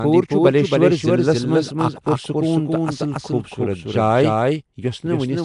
چاندی پوٗر چھِ بالیشور ضِلعس منز اكھ پُر سكوٗن تہٕ اصل خوبصورت جایہ یوسہٕ نہٕ